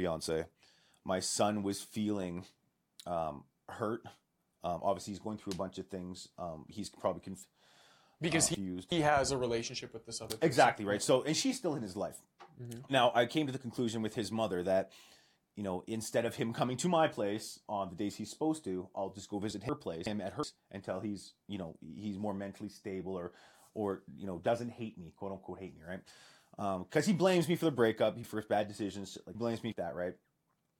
fiance, my son was feeling um, hurt. Um, obviously, he's going through a bunch of things. Um, he's probably confused because um, he has a relationship with this other. Person. Exactly right. So and she's still in his life. Mm-hmm. Now I came to the conclusion with his mother that you know, instead of him coming to my place on the days he's supposed to, I'll just go visit him at her place until he's, you know, he's more mentally stable or, or you know, doesn't hate me, quote unquote, hate me, right? Because um, he blames me for the breakup, he blames me for his bad decisions, shit like that, right?